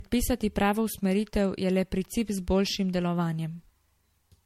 Predpisati pravo usmeritev je le princip z boljšim delovanjem.